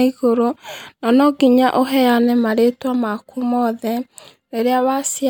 igũrũ, no nginya ũheane marĩtwa maku mothe, rĩrĩa